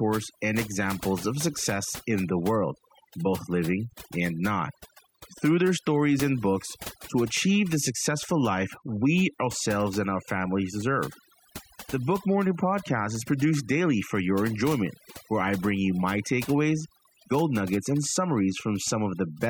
and examples of success in the world, both living and not. Through their stories and books, to achieve the successful life we ourselves and our families deserve. The Book Morning Podcast is produced daily for your enjoyment, where I bring you my takeaways gold nuggets, and summaries from some of the best